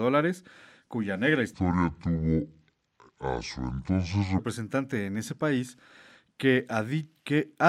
dólares, cuya negra historia tuvo a su entonces representante en ese país, que que ha